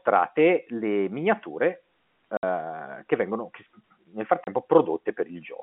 mostrate le miniature eh, che vengono che, nel frattempo prodotte per il gioco,